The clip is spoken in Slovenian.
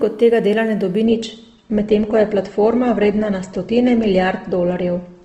od tega dela ne dobi nič, medtem ko je platforma vredna na stotine milijard dolarjev.